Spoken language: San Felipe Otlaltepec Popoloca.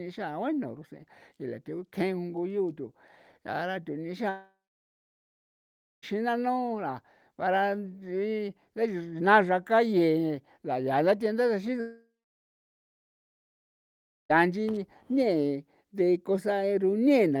nixan ja'an bueno rusen la kjen thjengu yuu thu ja'ara nexin ja'an diexin nanu ra para nthi naa xraka calle la yaa ntha dexin yaa nchi ne thi cosa rune na